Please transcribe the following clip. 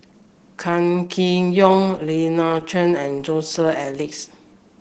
Kam Kee Yong Lina Chiam and Joseph Elias